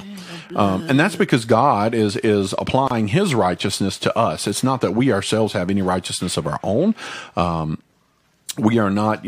um, and that's because God is is applying his righteousness to us. It's not that we ourselves have any righteousness of our own. Um, we are not,